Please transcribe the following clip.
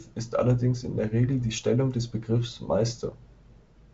ist allerdings in der Regel die Stellung des Begriffs „Meister“.